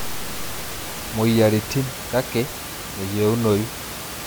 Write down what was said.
Moyiaritin, kakeke meyeunoyu.